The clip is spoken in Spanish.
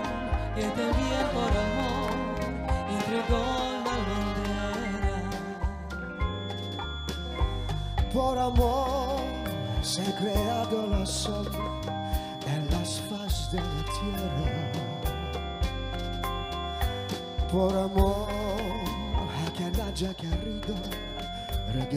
que te por amor. stregò la bandera. Por amor se ha creado la sol en las faz de la tierra. Por amor a quien haya querido